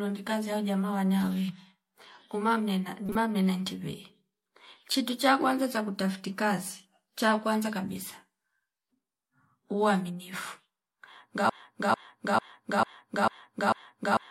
kulondondi kazi wa jama wanawe kumma mnena nima mnena injivi chiti cha kwanza cha kutafti kazi cha kwanza kabisa uwaminifu ngaoa